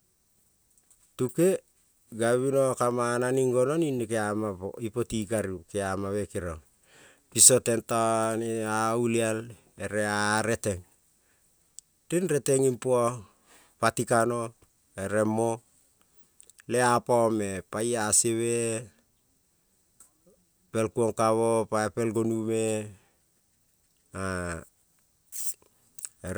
tuke, gavinoga ka mana ning gonong ning ne keama po ipo ti kari keama me keriong, piso tentone a-ulial ere a reteng, ring reteng ing puang pati kano ere mo le apom-me pa-a-se, pel kuong kamo pai pel gonu-me